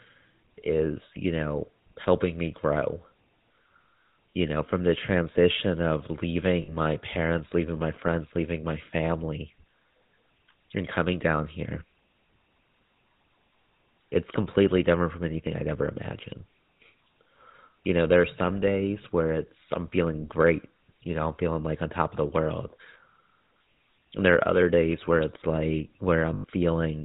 is, you know, helping me grow. You know, from the transition of leaving my parents, leaving my friends, leaving my family and coming down here. It's completely different from anything I'd ever imagined you know, there are some days where it's I'm feeling great, you know, I'm feeling like on top of the world. And there are other days where it's like where I'm feeling